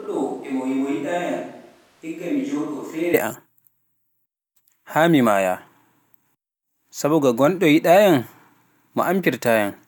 jooɗoo e mo- mo yiɗaa yam, igga mi jooɗoo feere am haa mi maaya, sabu nga gonɗo yiɗaa yam, mo ampirtaa yam.